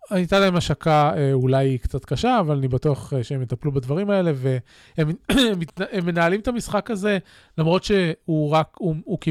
הייתה להם השקה אה, אולי קצת קשה, אבל אני בטוח אה, שהם יטפלו בדברים האלה, והם מנהלים את המשחק הזה, למרות שהוא רק, הוא, הוא כאילו